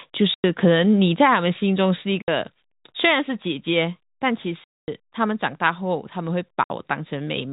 就是可能你在他们心中是一个虽然是姐姐，但其实他们长大后，他们会把我当成妹